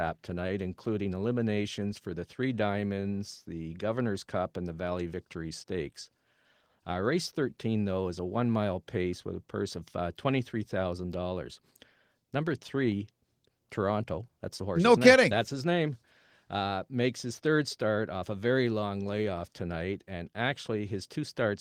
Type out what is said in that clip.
tap tonight, including eliminations for the Three Diamonds, the Governor's Cup, and the Valley Victory Stakes. Uh, race 13, though, is a one mile pace with a purse of uh, $23,000. Number three, Toronto, that's the horse. No kidding. That's his name. Uh, makes his third start off a very long layoff tonight. And actually, his two starts